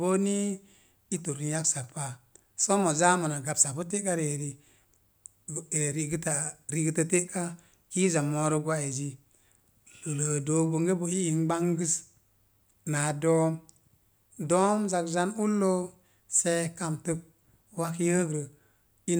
boo nii i torən yaksak pa. So mona zaa mona gapsapu te'ka ri eri ee ri'sətaa risəttə te'ka, kiiza mo̱o̱rə gwa ezi iəə dook bonge bo ii in gbangəs naa do̱o̱m. Do̱o̱m zak zan ullo, se̱e̱k kamtək wak yəəgrə, ina